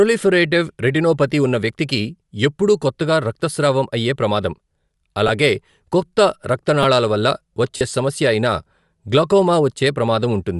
Proliferative retinopathy ఉన్న వ్యక్తికి ఎప్పుడూ కొత్తగా రక్తస్రావం అయ్యే ప్రమాదం, అలాగే కొత్త రక్తనాళాల వల్ల వచ్చే సమస్య అయిన గ్లాకోమా వచ్చేప్రమాదం ఉంటుంది.